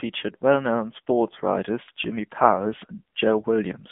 featured well-known sportswriters Jimmy Powers and Joe Williams.